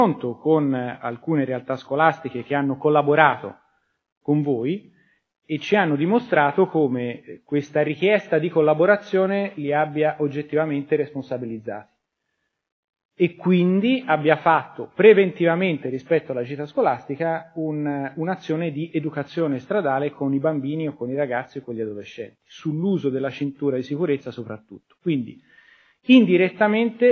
con alcune realtà scolastiche che hanno collaborato con voi e ci hanno dimostrato come eh, questa richiesta di collaborazione li abbia oggettivamente responsabilizzati e quindi abbia fatto preventivamente rispetto alla gita scolastica un, un'azione di educazione stradale con i bambini o con i ragazzi o con gli adolescenti, sull'uso della cintura di sicurezza soprattutto. Quindi indirettamente